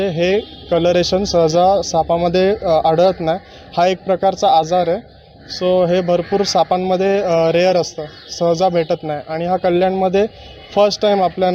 हे कलरेशन सहजा सापामध्ये आढळत नाही हा एक प्रकारचा आजार आहे सो हे भरपूर सापांमध्ये रेअर असतं सहजा भेटत नाही आणि हा कल्याणमध्ये फर्स्ट टाईम आपल्यांना